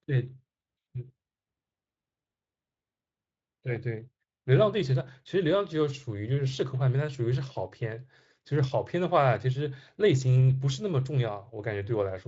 对，嗯。对对，《流浪地球》它其实《流浪地球》属于就是适合画片，它属于是好片。就是好片的话，其实类型不是那么重要，我感觉对我来